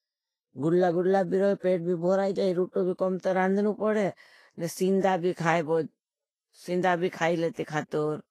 गुल्ला गुल्ला बिरोई पेट भोराई जाए रूटो भी कौम तरांदनु पड़े। और सीन्दा भी खाई सीन्दा भी खाई ले ती खातूर।